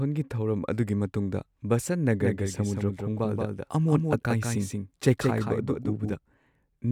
ꯊꯧꯔꯝ ꯑꯗꯨꯒꯤ ꯃꯇꯨꯡꯗ ꯕꯁꯟꯠ ꯅꯒꯔꯒꯤ ꯁꯃꯨꯗ꯭ꯔ ꯈꯣꯡꯕꯥꯜꯗ ꯑꯃꯣꯠ-ꯑꯀꯥꯏꯁꯤꯡ ꯆꯥꯏꯈꯥꯏꯕ ꯑꯗꯨ ꯎꯕꯗ